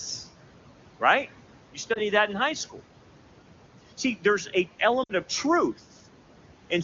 right? You study that in high school. See, there's an element of truth in